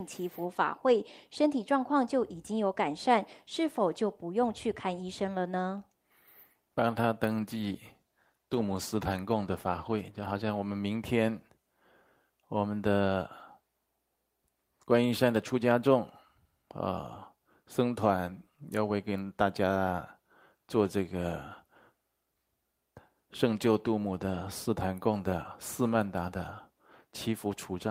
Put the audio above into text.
祈福法会，身体状况就已经有改善，是否就不用去看医生了呢？帮他登记杜姆斯坦供的法会，就好像我们明天我们的。观音山的出家众，啊，僧团要为跟大家做这个圣救度母的斯坦贡的斯曼达的祈福除障